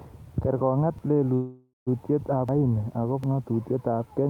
Kerkong'ietab lelutiet ab Uhaini akobo ng'atutikab